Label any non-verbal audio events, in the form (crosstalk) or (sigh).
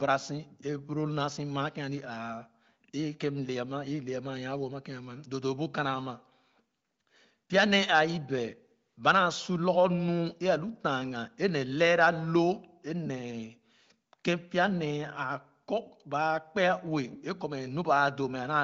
bara so eˉ bu loo naa si maa ke'n alo aa (unintelligible) doodoo bu kana anya pya nee a ibee ba naa su lorgor eˉ alu tanga eˉne leera loo eˉ nee ke'n pya nee a kɔ ba kpea ue eˉ kɔ mɛ nu ba a doo mɛ a naa